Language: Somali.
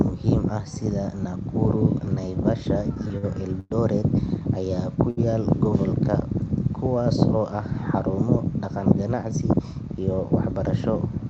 muhiim ah sida Nakuru, Naivasha iyo Eldoret ayaa ku yaal gobolka, kuwaas oo ah xarumo dhaqan, ganacsi iyo waxbarasho.